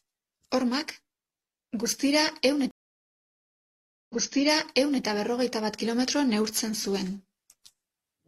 Hormak, guztira ehun eta berrogei bat kilometro neurtzen zuen.